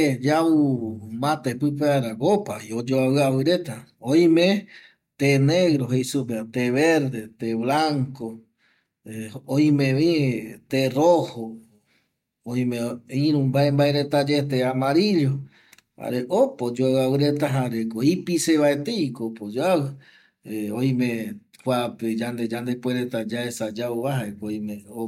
yau mate pƚpe vaera opavi oyoaviavi reta oime te negro jeisupeva te verde, te blanco oimevi te rojo oime iru mbae mbae retaye te amarillo jare opa oyoaviavi reta iìsevaeteiviko opa pyoavƚ oime kuape yandepuereta yande yaesa yauva jaekomoime